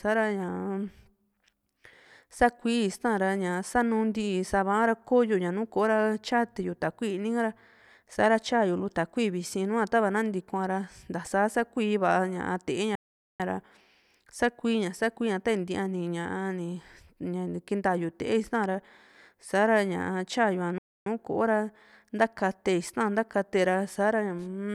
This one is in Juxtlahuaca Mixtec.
ñaa sakuiu istaña ra sanunti sa´va ra koyo ña nùù ko´o ra tyate yu takui ini kara sa´ra tyayu takui visi nua tava na ntikoara sa´sa kui va´a ña te´e ña´ra sakuiña sakuiña ta ni ntia ni kintayu tee ista´ra sa´ra ñaa tyayuña nùù ko´o ra ntakate ista ntakate ra sa´ra ñaa